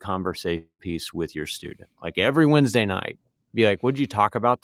conversation piece with your student. Like every Wednesday night, be like, what'd you talk about